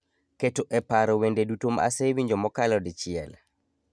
keto e paro wende duto ma asewinjo mokalo dichiel